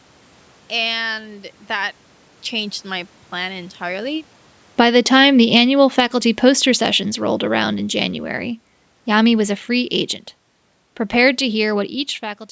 And that changed my plan entirely. By the time the annual faculty poster sessions rolled around in January, Yami was a free agent, prepared to hear what each faculty